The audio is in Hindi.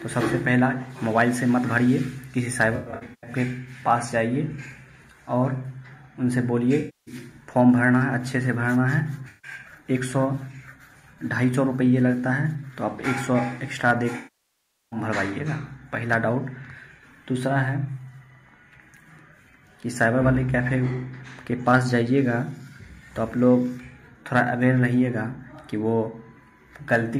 तो सबसे पहला मोबाइल से मत भरिए किसी साइबर वाले कैब के पास जाइए और उनसे बोलिए फॉर्म भरना है अच्छे से भरना है एक सौ ढाई सौ रुपये लगता है तो आप एक सौ एक्स्ट्रा दे भरवाइएगा पहला डाउट दूसरा है कि साइबर वाले कैफ़े के पास जाइएगा तो आप लोग थोड़ा अवेयर रहिएगा कि वो गलती